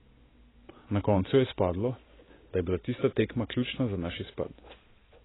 Na koncu je izpadlo, da je bila tista tekma ključna za naš izpad.